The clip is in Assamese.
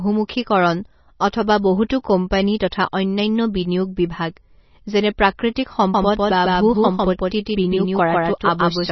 বহুমুখীকৰণ অথবা বহুতো কোম্পানী তথা অন্যান্য বিনিয়োগ বিভাগ যেনে প্ৰাকৃতিক সম্পদ বা ভূ সম্পত্তিত বিনিয়োগ কৰাটো আৱশ্যক।